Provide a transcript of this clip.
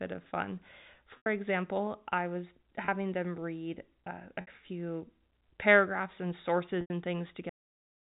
bit of fun. For example, I was having them read uh, a few paragraphs and sources and things together